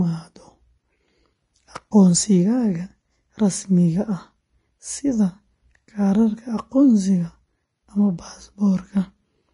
timaado aqoonsigaaga rasmiga ah sida kaarka aqoonsiga ama baasaboorka,